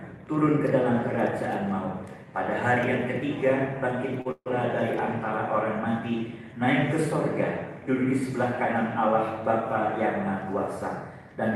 turun ke dalam kerajaan maut. Pada hari yang ketiga bangkit pula dari antara orang mati, naik ke sorga, duduk di sebelah kanan Allah Bapa yang Maha Kuasa, dan